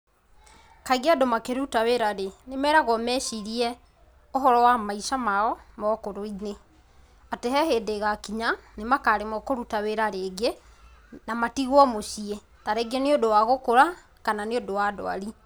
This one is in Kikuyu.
Kaingĩ andũ makĩruta wĩra rĩ nĩmeragwo mecirie ũhoro wa maica mao maũkũrũinĩ atĩ he hĩndĩ ĩgakinya ,makaremwo kũruta wĩra rĩngĩ na matigwo mũciĩ kaingĩ nĩ ũndũ wa gũkũra kana nĩũndũ wa ndwari,